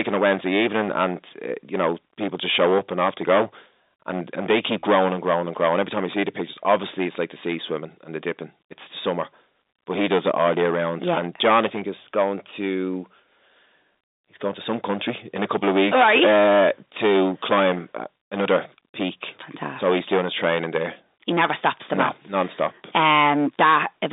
on a Wednesday evening, and uh, you know people just show up and off they go, and and they keep growing and growing and growing. Every time I see the pictures, obviously it's like the sea swimming and the dipping. It's the summer, but he does it all year round. Yeah. And John, I think, is going to. He's going to some country in a couple of weeks right. uh, eh, to climb eh, another peak. Fantastic. So he's doing his training there. He never stops the no, man. non-stop. Um, that